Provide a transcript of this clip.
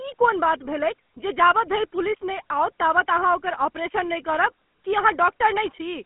ई कोन बात भेलैक जे जाबत धरि पुलिस नहि आओत ताबत अहाँ ओकर ऑपरेशन नहि करब? की अहाँ डाक्टर नहि छी?